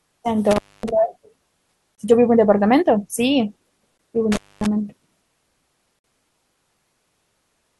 centro. sería- Yo vivo en departamento, sí, vivo en departamento.